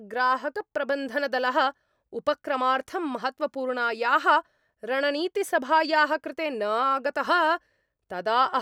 वरिष्ठग्राहकप्रबन्धनदलः उपक्रमार्थं महत्त्वपूर्णायाः रणनीतिसभायाः कृते न आगतः तदा